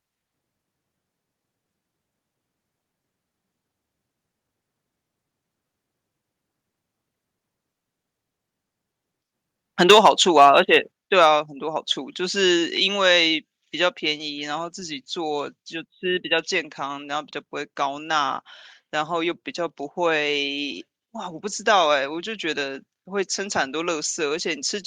很多好处啊，而且对啊，很多好处，就是因为比较便宜，然后自己做就吃比较健康，然后比较不会高钠，然后又比较不会，哇，我不知道哎、我就觉得会生产很多垃圾，而且你吃